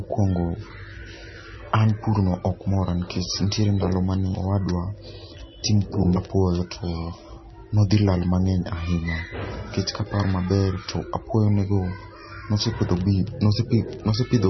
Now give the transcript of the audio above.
mokuongo an pur no ok mora, nikech nitie ndalo mane owadwa timo pur apuoyo to nodhi lal mang'eny ahinya. Nikech ka aparo maber to apuoyo nego ne osepidhogi ne osepidhogi